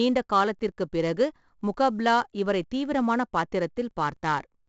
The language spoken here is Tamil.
நீண்ட காலத்திற்குப் பிறகு முகப்லா இவரை தீவிரமான பாத்திரத்தில் பார்த்தார்.